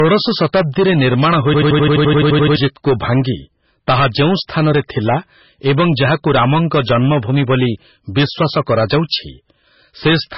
ଷୋଡ଼ଶ ଶତାବ୍ଦୀରେ ନିର୍ମାଣ ମସଜିଦକୁ ଭାଙ୍ଗି, ତାହା ଯେଉଁ ସ୍ଥାନରେ ଥିଲା, ଏବଂ ଯାହାକୁ ରାମଙ୍କ ଜନ୍ମଭୂମି ବୋଲି ବିଶ୍ୱାସ କରାଯାଉଛି, ସେ